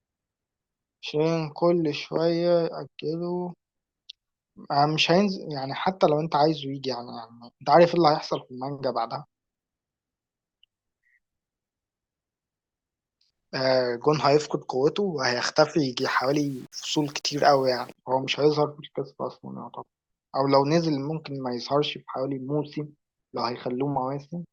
عشان كل شوية يأجلوا آه، مش هينزل يعني حتى لو انت عايزه يجي يعني, يعني انت عارف ايه اللي هيحصل في المانجا بعدها آه جون هيفقد قوته وهيختفي يجي حوالي فصول كتير قوي يعني هو مش هيظهر في القصة أصلا يعتبر أو لو نزل ممكن ما يظهرش في حوالي موسم لو هيخلوه مواسم